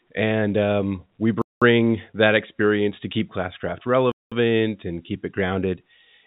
and um, we bring that experience to keep classcraft relevant and keep it grounded